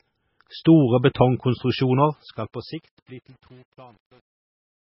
Store betongkonstruksjoner skal på sikt bli til to plankryss.